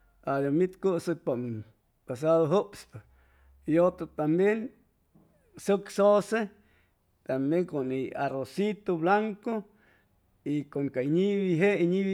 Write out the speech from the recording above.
adios mit cʉsʉypaam paad jʉpspa y otro tambien sʉk sʉse cap ney con ni arositu blancu y con cay niwi jeeŋ hʉy niwi